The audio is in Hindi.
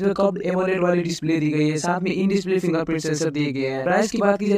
इसमें कब एमोलेट वाली डिस्प्ले दी गई है साथ में इन डिस्प्ले फिंगरप्रिंट सेंसर दिए गए हैं प्राइस की बात की जाए